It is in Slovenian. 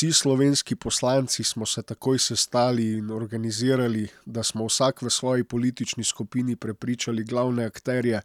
slovenski poslanci smo se takoj sestali in organizirali, da smo vsak v svoji politični skupini prepričali glavne akterje,